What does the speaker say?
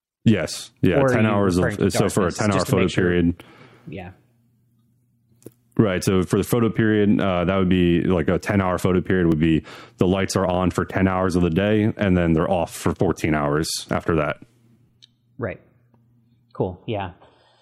yes yeah 10 hours of darkness, so for a 10 hour photo sure. period yeah Right. So for the photo period, uh, that would be like a 10 hour photo period would be the lights are on for 10 hours of the day and then they're off for 14 hours after that. Right. Cool. Yeah.